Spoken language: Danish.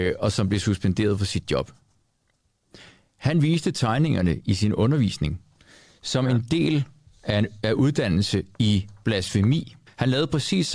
og som blev suspenderet fra sit job. Han viste tegningerne i sin undervisning som ja. en del af, af uddannelse i blasfemi. Han lavede præcis